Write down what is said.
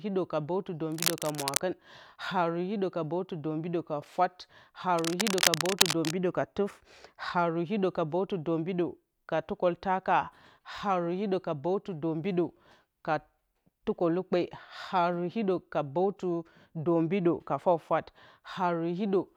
ka bǝwtɨ dombidǝ ka mwakɨn haru hiɗǝ ka bǝwtɨ dombidǝ ka fwat haru hiɗǝ ka bǝwtɨ dombidǝ ka tuf haru hiɗǝ ka bǝwtɨ dombidǝ ka tukǝltaka haru hiɗǝ ka bǝwtɨ dombidǝ ka tukǝlukpe haru hiɗǝ ka bǝwtɨ dombidǝ ka fwafwat haru hiɗǝ